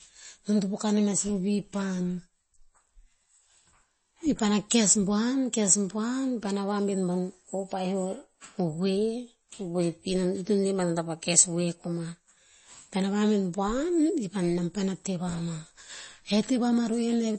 Nom to poka nem ya sih o vipan. I paena kes buan, kes buan paena vabet buan po paeoh o hoe, o hoe pi nom i to deh bat o nona pah kes voe koman. Paena vabet buan, i pah nom paena teva mah. He teva mah ru'en-